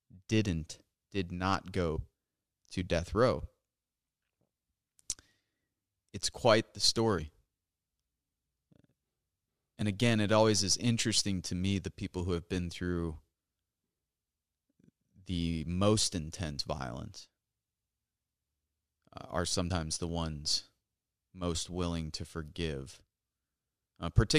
didn't, did not go to death row it's quite the story. And again, it always is interesting to me the people who have been through the most intense violence uh, are sometimes the ones most willing to forgive, uh,